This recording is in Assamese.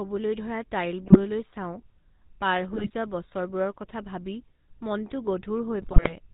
হ'বলৈ ধৰা টাইলবোৰলৈ চাওঁ, পাৰ হৈ যোৱা বছৰবোৰৰ কথা ভাবি মনটো গধুৰ হৈ পৰে।